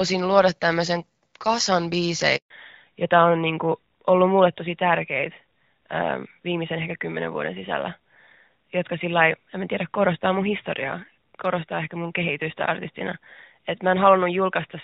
halusin luoda tämmöisen kasan biisei, jota on niinku ollut mulle tosi tärkeitä öö, viimeisen ehkä kymmenen vuoden sisällä, jotka sillä lailla, en tiedä, korostaa mun historiaa, korostaa ehkä mun kehitystä artistina. Et mä en halunnut julkaista